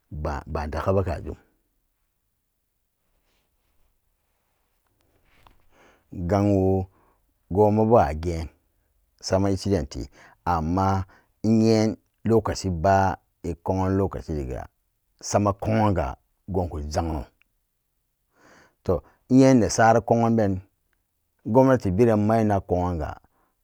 kpwa dagana gajum ganwo gonma bawa gen sama ishiden de amma imuxen locaciba konnan ga gon ko zan wo to inyene saran konnan ben gommati veranan inan